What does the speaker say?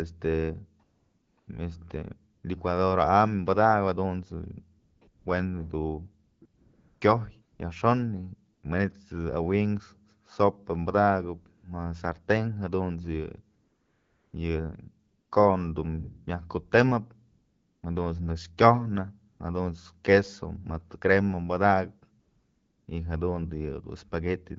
este este licuadora am padakëp jadunt's we'en du kyojyë jayxon manyt's awi'inkë sopa padakëp ma sarten jadunt's yë yë kon dun myaj kutemëp jadunt's nëkx kyojnë jadunt's queso mëd crema padakëp jadunt's nak espagueti